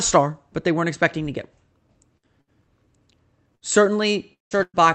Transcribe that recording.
star, but they weren't expecting to get one. Certainly, Serge Ibaka